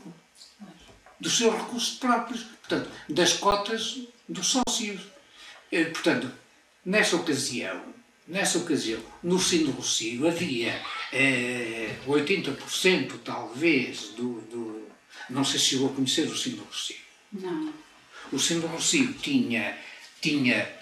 dos seus recursos próprios, portanto, das cotas dos sócios. Eh, portanto, nessa ocasião, nessa ocasião, no Sino Rocio havia eh, 80% talvez do, do, Não sei se chegou a conhecer o Sino Rocio. Não. O Sino Rocio tinha tinha